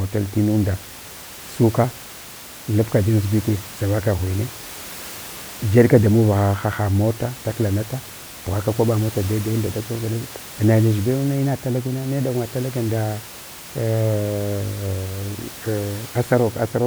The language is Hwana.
tinunda suka, lubka dan zibite, dʒava ghuene jeɗka da muvahah haha mota da klanata tughaka kwaɓa mota daibunda dakhana ana nech be ina talaguna ne ɗagwa talaga nda asorok asarok